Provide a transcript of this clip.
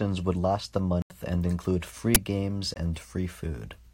would last a month and include free games and free food.